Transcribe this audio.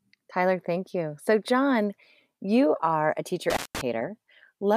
Tyler, thank you. So, John, you are a teacher educator. Love